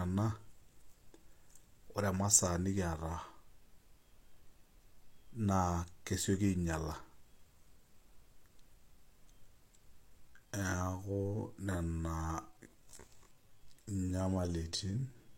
ore masa nikiata naa kesioki ainyiala niaku nena nyamalitin